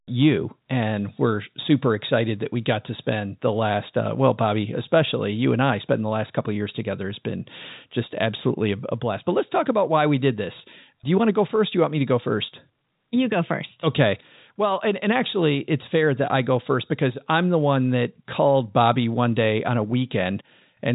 you. And we're super excited that we got to spend the last, uh, well, Bobbi, especially you and I spending the last couple years together has been just absolutely a, a blast. But let's talk about why we did this. Do you want to go first? Do you want me to go first? You go first. Okay. Well, and, and actually, it's fair that I go first because I'm the one that called Bobbi one day on a weekend and